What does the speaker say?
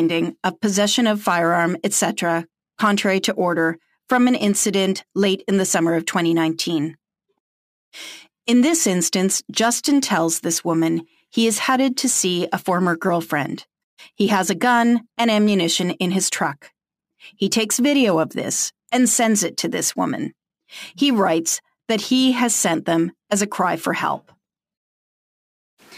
finding of possession of firearm, etc., contrary to order, from an incident late in the summer of 2019. In this instance, Justin tells this woman he is headed to see a former girlfriend. He has a gun and ammunition in his truck. He takes video of this and sends it to this woman. He writes that he has sent them as a cry for help.